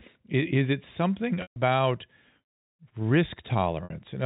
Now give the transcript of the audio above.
is, it something about risk tolerance? In